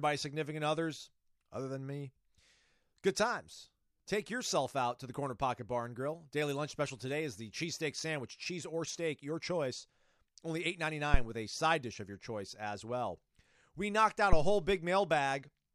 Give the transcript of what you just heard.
Everybody significant others, other than me. Good times. Take yourself out to the Corner Pocket Bar and Grill. Daily lunch special today is the cheesesteak sandwich, cheese or steak, your choice. Only $8.99 with a side dish of your choice as well. We knocked out a whole big mailbag